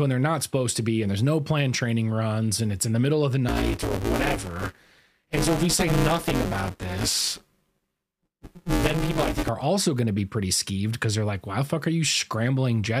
when they're not supposed to be and there's no planned training runs and it's in the middle of the night or whatever. And so if we say nothing about this, then people I think are also going to be pretty skeeved because they're like, why the fuck are you scrambling